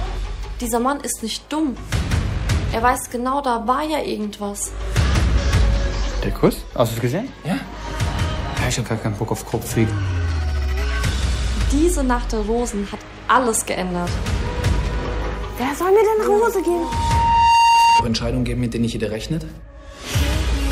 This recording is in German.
Dieser Mann ist nicht dumm. Er weiß genau, da war ja irgendwas. Kuss? Hast du es gesehen? Ja. ja ich hab gar keinen Bock auf Kopfweg. Diese Nacht der Rosen hat alles geändert. Wer soll mir denn Rose geben? Das wird doch Entscheidungen geben, mit denen nicht jeder rechnet.